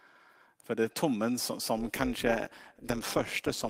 För det är tummen som, som kanske är den första som